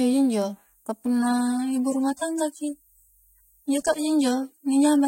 ji injo ka punna ibu rumah tangga ki iya todo ji injo di jama